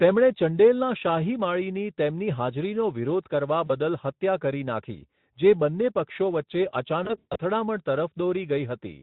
તેમણે ચંડેલના શાહી માળીની તેમની હાજરીનો વિરોધ કરવા બદલ હત્યા કરી નાખી, જે બન્ને પક્ષો વચ્ચે અચાનક અથડામણ તરફ દોરી ગઈ હતી.